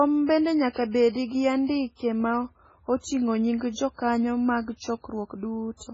bende nyaka bedi gi andike ma oting'o nying jokanyo mag chokruok duto.